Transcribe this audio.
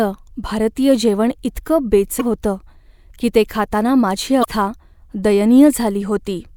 भारतीय जेवण इतकं बेचव होतं की ते खाताना माझी अवस्था दयनीय झाली होती.